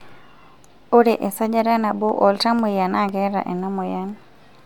Ore esajata nabo ooltamoyia naa keeta ena moyian.